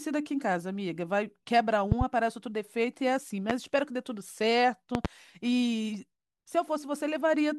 aqui em casa, amiga. Vai, quebra um, aparece outro defeito e é assim. Mas espero que dê tudo certo. E se eu fosse você, levaria,